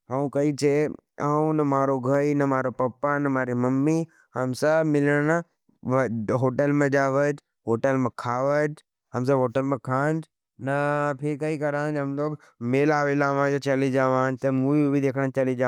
महरो घर छे म्हरो पपा ना महरी मम्मी। हम सब मिलन होटल में जवाच, हम सब होटल में जवच। ना फिर खाई मेला वेला में चली जवाच, मूवी देखने चली